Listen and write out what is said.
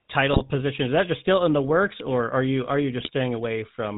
title position is that just still in the works, or are you are you just staying away from